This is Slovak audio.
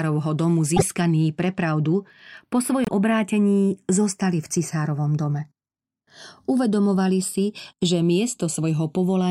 domu získaní pre pravdu, po svojom obrátení zostali v cisárovom dome. Uvedomovali si, že miesto svojho povolania